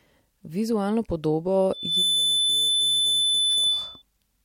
Vizualno podobo jim je nadel Zvonko Čoh.